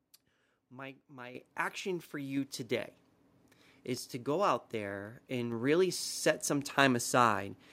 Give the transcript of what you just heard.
my my action for you today is to go out there and really set some time aside